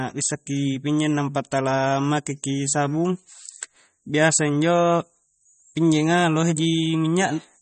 a'bissa ki pinjeng nampa tala make sabung biasa injo pinjenga loheji